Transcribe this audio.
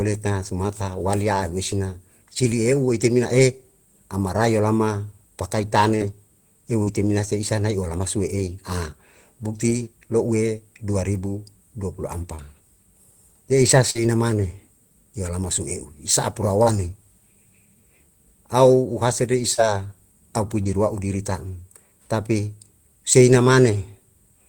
bole na sumata walia ahuesi na sili eu oetemina e amaraio lama patai tane eu oetemina se isa nae olama sue ei bukti lo'ue dua ribu dua pulu ampa ye isa sei namane ye olama su e'u sa'a purawane au u hase de isa au puji rua u diri ta'm, tapi sei namane